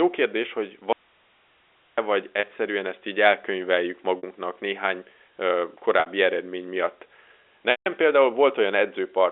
jó kérdés, hogy vagy egyszerűen ezt így elkönyveljük magunknak néhány ö, korábbi eredmény miatt. Nekem például volt olyan edzőpartnerem,